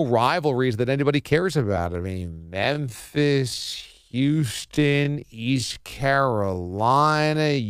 rivalries that anybody cares about. I mean, Memphis, Houston, East Carolina,